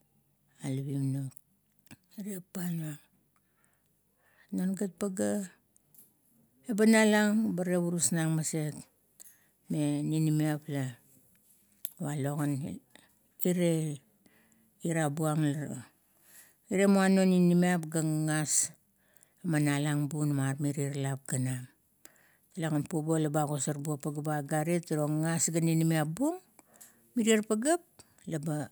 alivim nung ire pepanung. Non gat pagea eba nalang ba tevurus nang maset, me ninimiap la walo gan ire ira buong. Ire muana ogagas ga ninimiap laman alang bun mamirie lap ganam, tale gan pubuo la be agosor buong pagea ba agarit, iro gagas ga ninimiap buong, merier pagea leba.